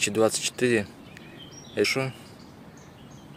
2024. Это хорошо.